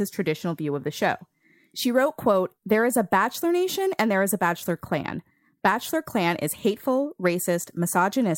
traditional view of the show. She wrote, quote, There is a Bachelor Nation and there is a Bachelor Clan. Bachelor Clan is hateful, racist, misogynistic,